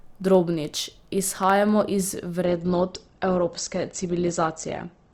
Drobnič: 'Izhajamo iz vrednot evropske civilizacije.